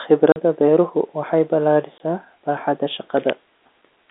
Khibrada beeruhu waxay balaadhisaa baaxadda shaqada.